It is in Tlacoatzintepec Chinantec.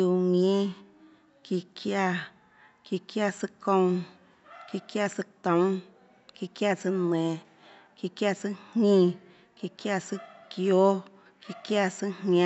çiúã ñínâ, çíã çiáã, çíã çiáã tsùâ kounã, çíã çiáã tsùâ toúnâ, çíã çiáã tsùâ nenå, çiáã tsùâ jñínã çíã çiáã tsùâ çióâ, çiáã tsùâjñánâ